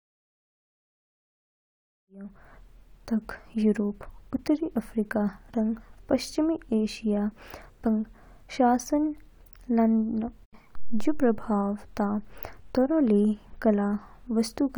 अगले कई शताब्दियों तक यूरोप, उत्तरी अफ्रीका रंग पश्चिमी एशिया पंग शासन लानोग, ऐ जू प्रभाव त तोरो ली कला, वास्तुकला,